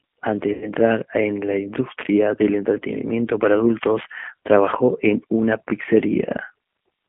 Antes entrar en la industria del entretenimiento para adultos, trabajó en una pizzería.